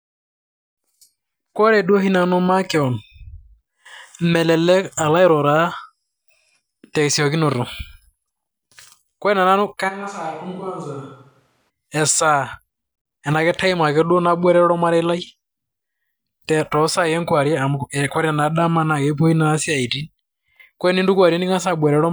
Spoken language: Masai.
Koree duo oshi nanu makeon, melelek alo airura tesiokinoto. Kore nanu kang'as atum kwanza esaa enaa kee time ake duo naboitare ormarei lai too sai enkewarie, kore naa dama na kepoi naa isiatin. Kore tiniltu kewarie ning'as aboitare